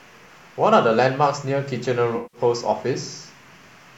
what are the landmarks near Kitchener Post Office